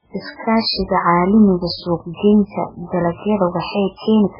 Iskaashiga Caalamiga Suuqgeynta dalagyada waxay keeni